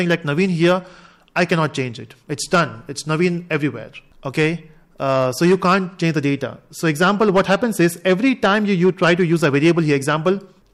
like Navin here, I cannot change it. It's done. It's Navin everywhere. Okay. Uh, so you can't change the data. So example, what happens is every time you, you try to use a variable here, example,